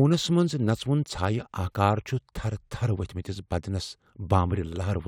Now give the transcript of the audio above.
کونس منز نژوُن ژھایہ آكار چُھ تھرٕ تھٕرٕ وتھِمتِس بدنس بامبرِ لہر